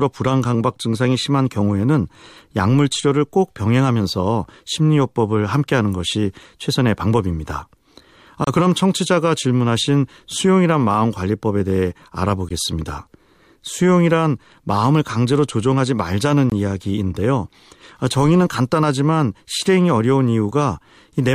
불안 강박 증상이 심한 경우에는 약물 치료를 꼭 병행하면서 심리요법을 함께하는 것이 최선의 방법입니다. 아, 그럼 청취자가 질문하신 수용이란 마음관리법에 대해 알아보겠습니다. 수용이란 마음을 강제로 조종하지 말자는 이야기인데요. 아, 정의는 간단하지만 실행이 어려운 이유가 내